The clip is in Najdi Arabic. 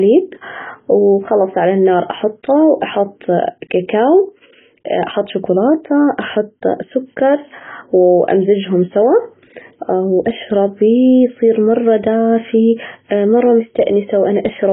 حليب وخلاص على النار أحطه وأحط كاكاو، أحط شوكولاتة، أحط سكر وأمزجهم سوا، وأشرب يصير مرة دافي مرة مستأنسة وأنا أشربه